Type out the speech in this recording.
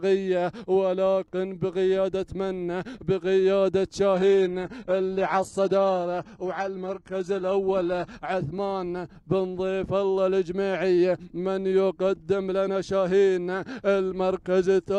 البقية ولكن بقيادة من بقيادة شاهين اللي على الصدارة وعلى المركز الأول عثمان بن ضيف الله الجميعي من يقدم لنا شاهين المركز الثاني